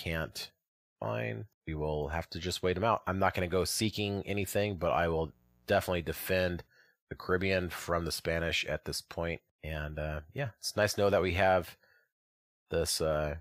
can't, fine. We will have to just wait them out. I'm not going to go seeking anything, but I will definitely defend the Caribbean from the Spanish at this point. And uh, yeah, it's nice to know that we have this. Uh,